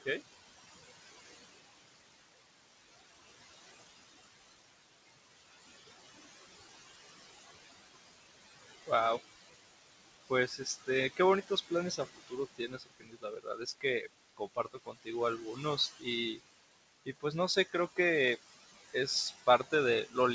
Wow. Pues este, qué bonitos planes a futuro tienes, Argenis. La verdad es que comparto contigo algunos y, y pues no sé, creo que es parte de lo